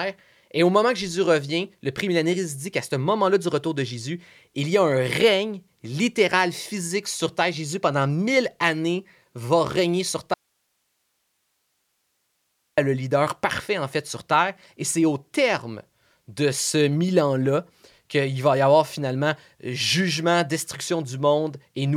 Et au moment que Jésus revient, le prémillénariste dit qu'à ce moment-là du retour de Jésus, il y a un règne littéral physique sur terre. Jésus, pendant mille années, va régner sur terre le leader parfait en fait sur terre. Et c'est au terme de ce Milan-là qu'il va y avoir finalement jugement, destruction du monde et